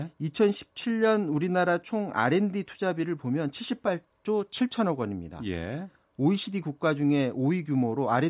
2017년 우리나라 총 R&D 투자비를 보면 78조 7천억 원입니다. 예. OECD 국가 중에 5위 규모로 R&D